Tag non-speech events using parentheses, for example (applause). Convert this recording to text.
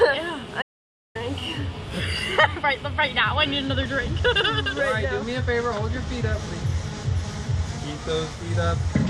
yeah. I drink. (laughs) right, right now, I need another drink. (laughs) right now. do me a favor, hold your feet up, please. Keep those feet up.